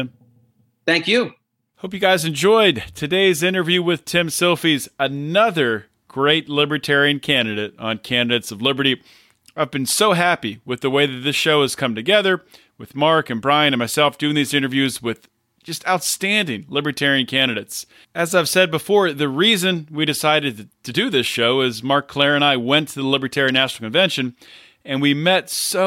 Thank you. Hope you guys enjoyed today's interview with Tim Silfies, another great libertarian candidate on Candidates of Liberty. I've been so happy with the way that this show has come together with Marc and Brian and myself doing these interviews with just outstanding libertarian candidates. As I've said before, the reason we decided to do this show is Marc Clair and I went to the Libertarian National Convention and we met so